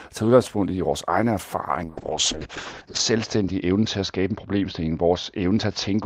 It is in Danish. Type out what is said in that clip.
at tage udgangspunkt i vores egne erfaringer, vores øh, selvstændige evne til at skabe en problemstilling, vores evne til at tænke